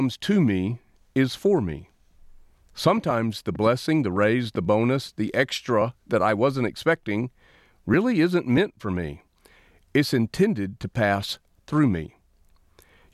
comes to me is for me. Sometimes the blessing, the raise, the bonus, the extra that I wasn't expecting really isn't meant for me. It's intended to pass through me.